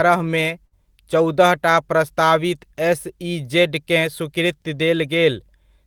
एगारहमे, चौदहटा प्रस्तावित एस.इ.जेड.केँ स्वीकृति देल गेल,